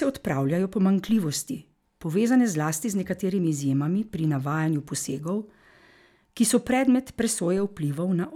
odpravljajo pomanjkljivosti, povezane zlasti z nekaterimi izjemami pri navajanju posegov, ki so predmet presoje vplivov na